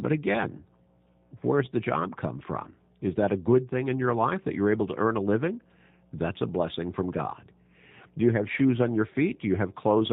But again, where's the job come from? Is that a good thing in your life that you're able to earn a living? That's a blessing from God. Do you have shoes on your feet? Do you have clothes